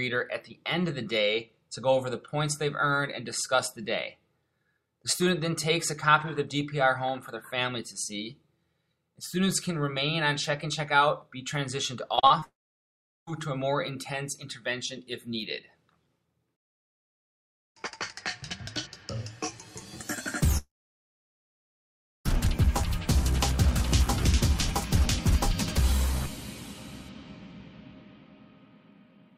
greeter at the end of the day to go over the points they've earned and discuss the day. The student then takes a copy of the DPR home for their family to see. Students can remain on check in, check out, be transitioned off, move to a more intense intervention if needed.